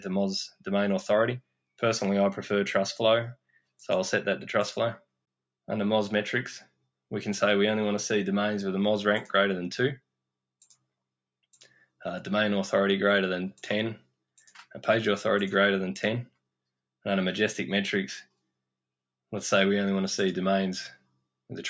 to Moz Domain Authority. Personally, I prefer TrustFlow, so I'll set that to TrustFlow. Under Moz Metrics, we can say we only want to see domains with a Moz rank greater than 2, uh, domain authority greater than 10, a page authority greater than 10, and under Majestic Metrics, let's say we only want to see domains with a